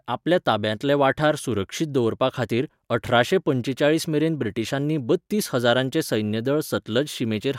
आपल्या ताब्यांतले वाठार सुरक्षीत दवरपाखातीर अठराशें पंचेचाळीस मेरेन ब्रिटिशांनी बत्तीस हजारांचें सैन्यदळ सतलज शिमेचेर